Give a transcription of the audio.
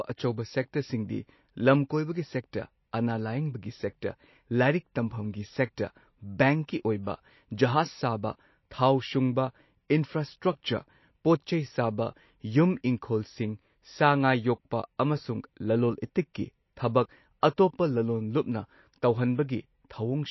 ꯑꯆꯧꯕ ꯁꯦꯛꯇꯔꯁꯤꯡꯗꯤ ꯂꯝꯀꯣꯏꯕꯒꯤ ꯁꯦꯛꯇꯔ, ꯑꯅꯥ ꯂꯥꯌꯦꯡꯕꯒꯤ ꯁꯦꯛꯇꯔ, ꯂꯥꯏꯔꯤꯛ ꯇꯝꯐꯝꯒꯤ ꯁꯦꯛꯇꯔ, ꯕꯦꯡꯛꯀꯤ ꯑꯣꯏꯕ, ꯖꯍꯥꯖ ꯁꯥꯕ, ꯊꯥꯎ ꯁꯨꯡꯕ, ꯏꯟꯐ꯭ꯔꯥꯁꯇ꯭ꯔꯛꯆꯔ, ꯄꯣꯠ ꯆꯩ ꯁꯥꯕ, ꯌꯨꯝ ꯏꯪꯈꯣꯜꯁꯤꯡ, ꯁꯥ ꯉꯥ ꯌꯣꯛꯄ, ꯑꯃꯁꯨꯡ ꯂꯂꯣꯟ ꯏꯇꯤꯛꯀꯤ ꯊꯕꯛ ꯑꯇꯣꯞꯄ ꯂꯂꯣꯟꯂꯨꯞꯅ ꯇꯧꯍꯟꯕꯒꯤ ꯊꯧꯑꯣꯡꯁꯤꯡꯅꯤ꯫